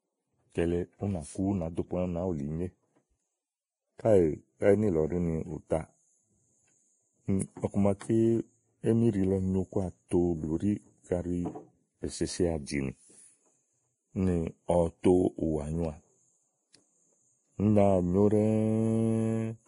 kele ú nà kú ú nàá ɖo pòo ányi ú nàáwulí inyé káèè káyí níìlɔ ɖí ni ùtàa. ɔku maké émíɖi lɔ nyo kɔà blù ɖi kaɖi è seseà dinì úni ɔwɔ to ùwànyoà úni ú nà nyó ɖɛ̀ɛ̀,